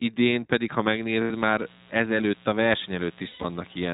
idén pedig, ha megnézed, már ezelőtt a verseny előtt is vannak ilyen